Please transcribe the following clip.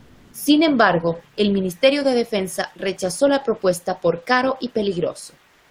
Sin embargo, el Ministerio de Defensa rechazó la propuesta por caro y peligroso.